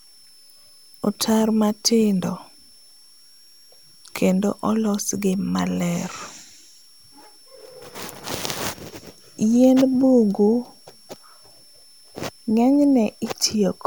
otaro matindo kendo olosgi maler. Yiend bungu, ng'enyen otiyo